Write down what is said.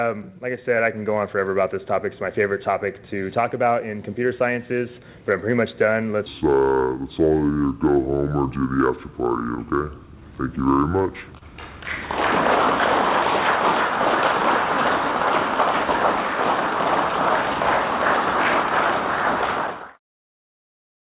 Um, like I said, I can go on forever about this topic. It's my favorite topic to talk about in computer sciences, but I'm pretty much done. Let's, uh, let's all either go home or do the after party, okay? Thank you very much.